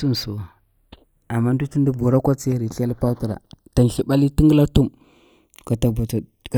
sin suwa amma mditi ndi vura akwa tsiyari kwa bwala tan thipbali tigik tuhum,